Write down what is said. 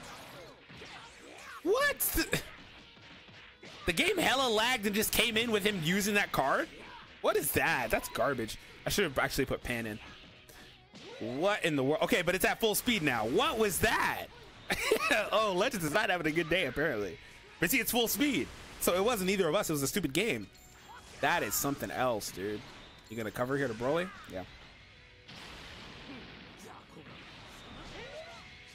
What? The, the game hella lagged and just came in with him using that card? What is that? That's garbage. I should have actually put Pan in. What in the world? Okay, but it's at full speed now. What was that? oh, Legends is not having a good day, apparently. But see, it's full speed. So it wasn't either of us. It was a stupid game. That is something else, dude. You gonna cover here to Broly? Yeah.